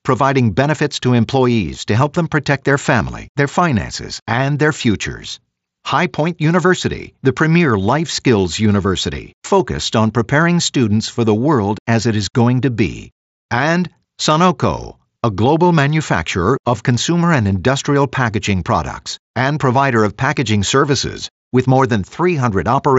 providing benefits to employees to help them protect their family, their finances, and their futures. High Point University, the premier life skills university, focused on preparing students for the world as it is going to be. And Sonoco, a global manufacturer of consumer and industrial packaging products and provider of packaging services with more than 300